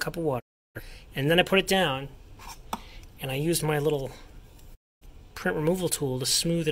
cup of water. And then I put it down and I used my little print removal tool to smooth it